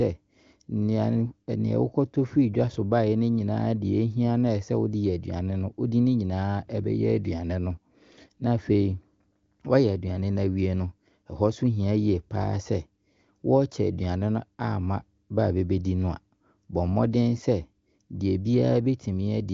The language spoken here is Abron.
sɛ neɛ wo kɔtɔɔ firi dwaso baeɛ no nyinaa deɛ ɛhia sɛ wo de yɛ aduane no, wo de ne nyinaa bɛyɛ aduane no. Na afei wayɛ aduane no awei no hɔ nso hia yie paa sɛ, wɔkyɛ aduane no ama baa bɛbɛdi no a, bɔ mmɔden sɛ deɛ obiara bɛtumi adi